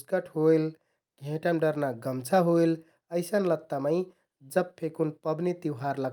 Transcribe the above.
बुस्कट होइल, घेंटाम डरना गम्छा होइल अइसन लत्ता मै जब फेकुन पबनि तिउहार